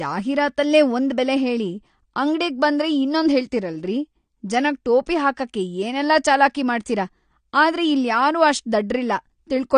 ಜಾಹೀರಾತಲ್ಲೇ ಒಂದ್‌ ಬೆಲೆ ಹೇಳಿ, ಅಂಗ್ಡಿಗ್‌ ಬಂದ್ರೆ ಇನ್ನೊಂದ್‌ ಹೇಳ್ತೀರಲ್ರೀ! ಜನಕ್‌ ಟೋಪಿ ಹಾಕಕ್ಕೆ ಏನೆಲ್ಲ ಚಾಲಾಕಿ ಮಾಡ್ತೀರ, ಆದ್ರೆ ಇಲ್ಯಾರೂ ಅಷ್ಟ್‌ ದಡ್ರಿಲ್ಲ, ತಿಳ್ಕೊಳಿ.